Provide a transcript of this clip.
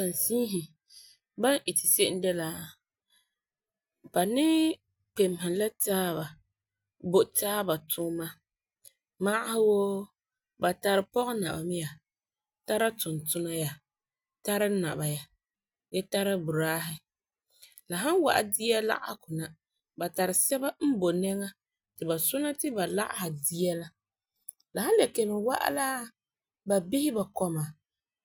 sansiihi ba iti se'em de la, ba ni kpemehe la taaba bo taaba tuuma magehe wuu ba tari pɔgenaba mɛ ya, tara tuntuna ya, tara naba ya gee tara budaahi. La han wa'a dia lagehugɔ na, ba tari sɛba n boi nɛŋa ti ba sona ti ba lagehe dia la. La han le kelum wa'am la ba behe ba kɔma